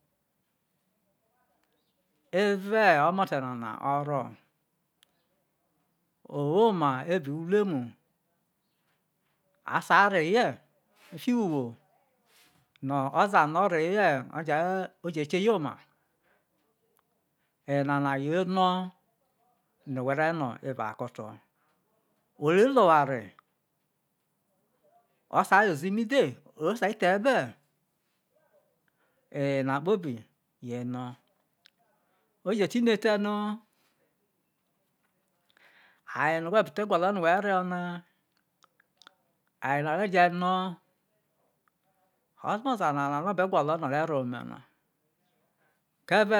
Eve omote nana oro owoma evao uruemu a sai reye fiho uwo no oza no ore he yeo je kie ye oma enana yo eno no whe re no evao a koto we re lu oware osai weze imide osai the ebe? Eyena kpobi yo eno ojeti ne ete no aye no we be gwolo reho na, aye na re je no omo zana no o be gwolo no ore reho ome na ko eve